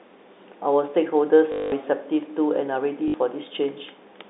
our stakeholders receptive to and are ready for this change